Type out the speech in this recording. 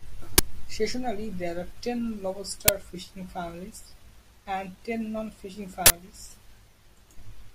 Seasonally there are ten lobster-fishing families and ten non-fishing families.